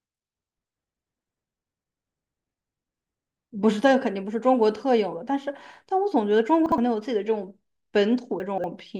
不是，它肯定不是中国特有的，但是但我总觉得中国可能有自己的这种本土的这种品